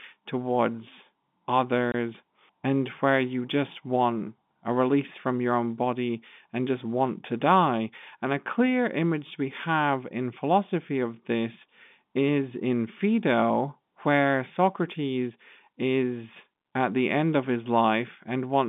towards others, and where you just want a release from your own body and just want to die. And a clear image we have in philosophy of this is in Phaedo, where Socrates is at the end of his life and